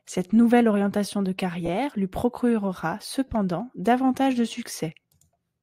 Cette nouvelle orientation de carrière lui procurera cependant davantage de succès.